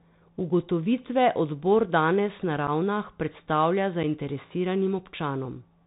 Ugotovitve odbor danes na Ravnah predstavlja zainteresiranim občanom.